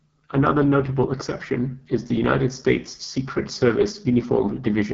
Another notable exception is the United States Secret Service Uniformed Division.